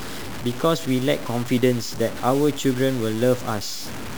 because we lack confidence that our children will love us